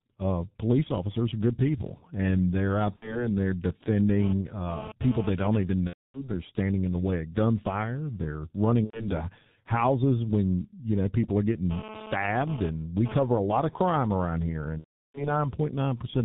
of police officers are good people, and they're out and they're defending uh, people they don't even They're standing in the way of gunfire. They're running into houses when you know people are getting stabbed, and we cover a lot of crime around here. And nine point nine percent